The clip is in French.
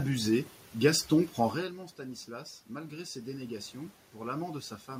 Abusé, Gaston prend réellement Stanislas, malgré ses dénégations, pour l'amant de sa femme.